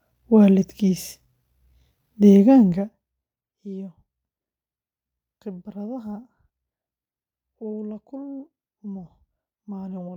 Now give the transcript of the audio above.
waalidkiis, deegaanka, iyo khibradaha uu la kulmo maalin